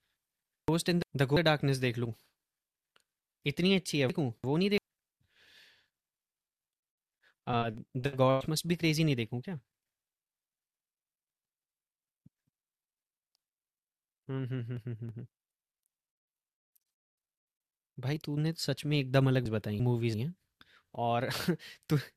The ghost in the darkness देख लूँ इतनी अच्छी है वो नहीं देखूँ the gods must be crazy नहीं देखूँ क्या हम्म हम्म हम्म हम्म हम्म, हम्म। भाई तूने तो सच में एकदम अलग मूवीज बताई हैं और तू